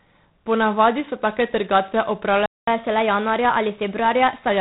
Po navadi se take trgatve opravljajo šele januarja ali februarja, saj